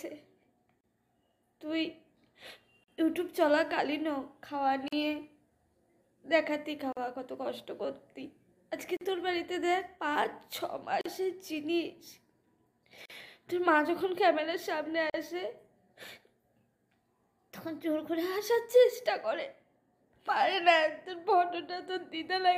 তুই ইউটিউব চলাকালীনও খাওয়া নিয়ে দেখাতি খাওয়া কত কষ্ট করতি আজকে তোর বাড়িতে দেখ পাঁচ ছ মাসের জিনিস তোর মা যখন ক্যামেরার সামনে আসে তখন জোর করে আসার চেষ্টা করে পারে না তোর ফটোটা তোর দিদা